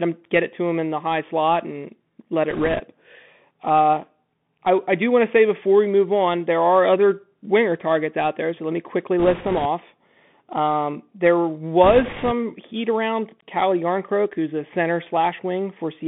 him, get it to him in the high slot, and let it rip. Uh, I, I do want to say before we move on, there are other winger targets out there, so let me quickly list them off. Um, there was some heat around Calle Järnkrok, who's a center slash wing for